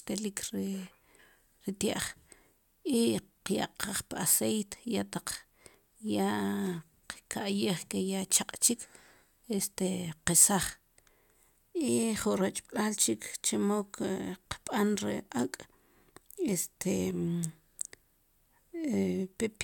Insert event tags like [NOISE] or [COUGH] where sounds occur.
xtelik ri tia'j i qyaqaj pwu aceit ya taq ya qka'yij ke ya choq chik este qesaj i ju rochb'laal chik chemo qb'an ri ak' este [HESITATION] pepian